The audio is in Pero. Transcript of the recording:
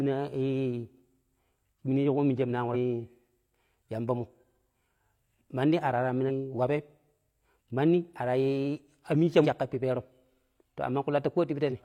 mommo iininya an ii yamba mo mandi a ta waruyammina wappem, manni a mijii shaƙƙa ii piperom, amma kulatta ko ti pittai,